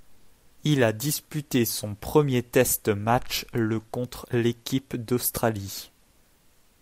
Il a disputé son premier test match le contre l'équipe d'Australie.